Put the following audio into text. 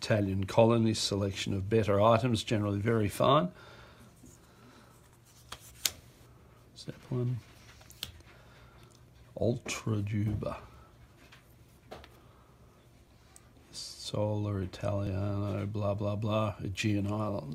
Italian colony, selection of better items, generally very fine. Step one, Oltre Giuba. Solar Italiano, blah, blah, blah, Aegean Islands.